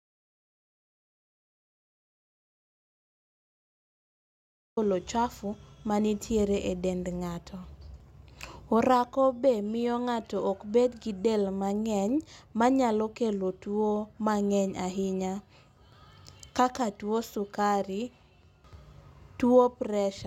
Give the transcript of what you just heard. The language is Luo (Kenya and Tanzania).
orako golo chafu manitiere e dend ng'ato. Orako be miyo ng'ato ok bed gi del mang'eny manyalo kelo tuwo mang'eny ahinya kaka tuwo sukari, tuwo preesure.